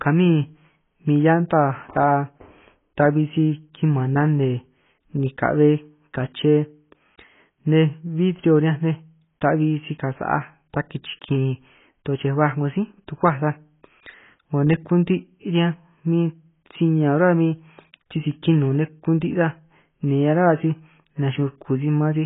kamin min llanta tabi si kiman nane ni ka'be kache, nej bidrio riñanj nej ta'bi si ka sa'aj ta kichikin tuchej ba 'ngo sí tukuaj ta 'ngo nne kunti' riñanj, min si ñaan ruhua min sisi kinun nne kunti' ta ni a ruhua sij nachun' ruku sij maan sij,